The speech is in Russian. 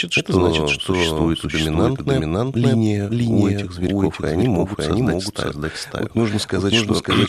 это значит, что существует и доминантная линия у этих зверьков, и они могут создать стаю. Вот нужно сказать,